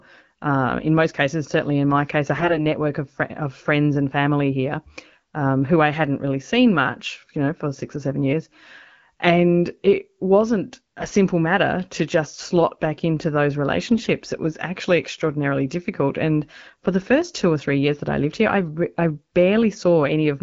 Uh, in most cases, certainly in my case, I had a network of, fr- of friends and family here um, who I hadn't really seen much, you know, for six or seven years. And it wasn't a simple matter to just slot back into those relationships. It was actually extraordinarily difficult. And for the first two or three years that I lived here, I, re- I barely saw any of